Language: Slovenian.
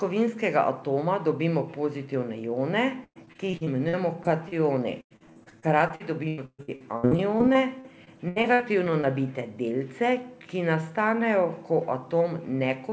kovinskega atoma dobimo pozitivne ione, ki jih imenujemo kationi, hkrati dobimo tudi anione, negativno nabite delce, ki nastanejo, ko atom